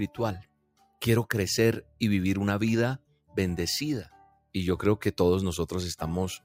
espiritual. Quiero crecer y vivir una vida bendecida. Y yo creo que todos nosotros estamos